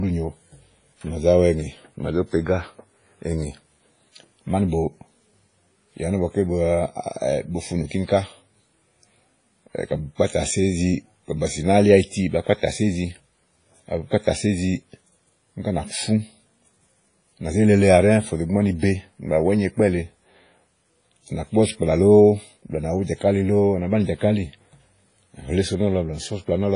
nyo bà zá wɛŋè, bà zo po igá eŋé amánìbo ùnyì ani ígbɔ bo funù kíni ká ka bùú kpàtà so ízi, bɔ̀sì nàáa li ayiti bàa kpatà so ízi kayi bùú kpatà so ízi úni ká nà fù bà zé leleà ɖɛ́ɛ́ fò dò ígbè màa úni be, bà wɛ́nyo. ikpɛ́ lèe, bà kpó bɔ̀sìkplà lòò blɛ̀ɛ bà wú jàkáli lòò bàá banìi jàkálì bà hléso nɔ̀lɔ blɛ́ɛ bà só bɔ̀sìkplà nɔ̀lɔ.